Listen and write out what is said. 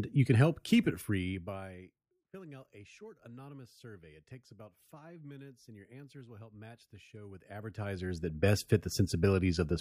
you can help keep it free by filling out a short anonymous survey. It takes about five minutes, and your answers will help match the show with advertisers that best fit the sensibilities of this